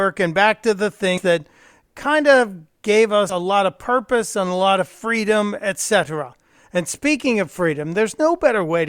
work and back to the things that kind of gave us lot of purpose and a lot of freedom, etc. And speaking of freedom, there's no better way